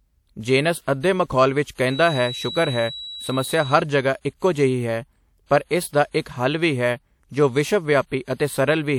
Jens ਅੱਧੇ ਮਖੌਲ ਵਿੱਚ ਕਹਿੰਦਾ ਹੈ ਸ਼ੁਕਰ ਹੈ, ਸਮੱਸਿਆ ਹਰ ਜਗ੍ਹਾ ਇੱਕੋ ਜਿਹੀ ਹੈ, ਪਰ ਇਸ ਦਾ ਇੱਕ ਹੱਲ ਵੀ ਹੈ ਜੋ ਵਿਸ਼ਵਵਿਆਪੀ ਅਤੇ ਸਰਲ ਵੀ